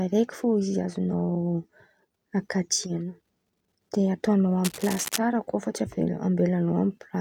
raiky fo izy azon̈ao akajian̈a de ataon̈ao amy plasy tsara koa fa tsy avela-ambelan̈ao amy